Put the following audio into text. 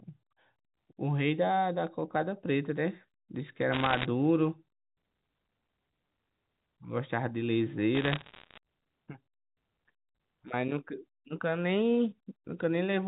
o rei da, da cocada preta, né? Disse que era maduro, gostava de leseira. Mas nunca, nunca nem, nunca nem levou